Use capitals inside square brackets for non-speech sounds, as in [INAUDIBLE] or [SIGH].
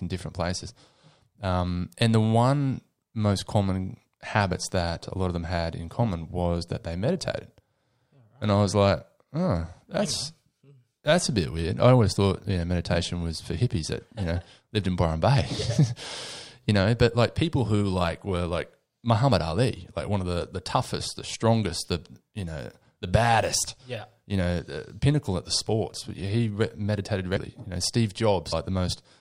in different places. Um, and the one most common habits that a lot of them had in common was that they meditated. And I was like, oh, that's that's a bit weird. I always thought, you know, meditation was for hippies that, you know, [LAUGHS] lived in Byron Bay. [LAUGHS] you know, but like people who like were like Muhammad Ali, like one of the the toughest, the strongest, the you know the baddest. Yeah. You know, pinnacle at the sports. He re- meditated regularly. You know, Steve Jobs, like the most